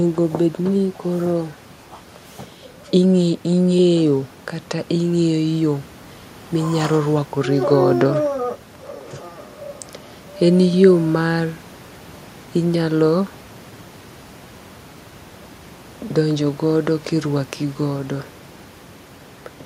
onego bed ni koro ing'eyo kata ingi'yo yo minyalo rwakori godo. En yo ma inyalo donjo godo kirwaki godo.